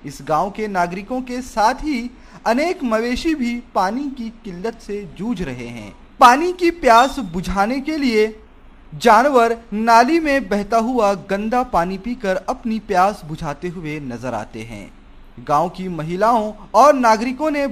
इस गांव के नागरिकों के साथ ही अनेक मवेशी भी पानी की किल्लत से जूझ रहे हैं पानी की प्यास बुझाने के लिए जानवर नाली में बहता हुआ गंदा पानी पीकर अपनी प्यास बुझाते हुए नजर आते हैं गांव की महिलाओं और नागरिकों ने